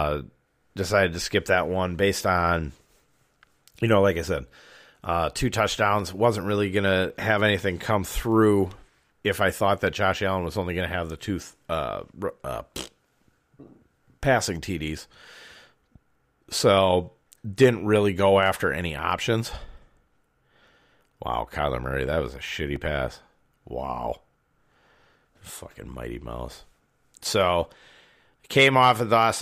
decided to skip that one based on you know, like I said, uh, two touchdowns. Wasn't really going to have anything come through if I thought that Josh Allen was only going to have the two uh, uh, passing TDs. So didn't really go after any options. Wow, Kyler Murray, that was a shitty pass. Wow. Fucking mighty mouse. So came off of Dawson